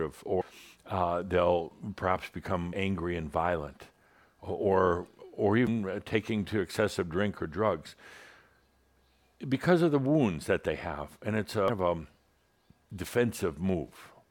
or uh, they'll perhaps become angry and violent, or or even taking to excessive drink or drugs because of the wounds that they have, and it's a of a defensive move.